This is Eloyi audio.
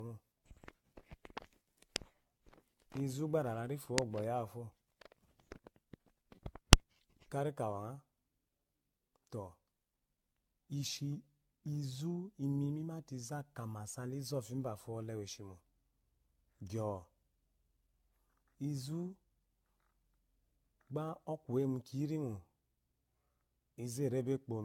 izugba rala rifo oba yawufo karikawanga tɔ ishi izu inri mimate izu akamasa hiza fi bafo bwɔle weshimo gyro izu gba okuwu eyi mu kiya nmo izu eri ebo